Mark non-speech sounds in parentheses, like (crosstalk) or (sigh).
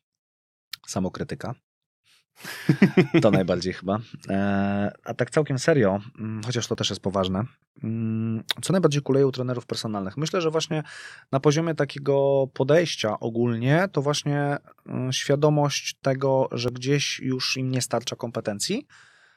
Samokrytyka. (laughs) To najbardziej chyba. E, a tak całkiem serio, mm, chociaż to też jest poważne, mm, co najbardziej kuleje u trenerów personalnych? Myślę, że właśnie na poziomie takiego podejścia ogólnie, to właśnie mm, świadomość tego, że gdzieś już im nie starcza kompetencji,